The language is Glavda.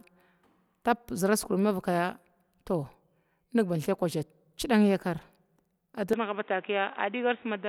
tab zəraskur minvakaya, to anniga ba kuzakazan cidan a dzama takiya adkiar